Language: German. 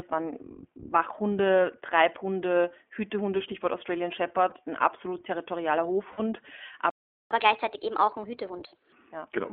Das waren Wachhunde, Treibhunde, Hütehunde, Stichwort Australian Shepherd, ein absolut territorialer Hofhund, aber gleichzeitig eben auch ein Hütehund. Ja. Genau,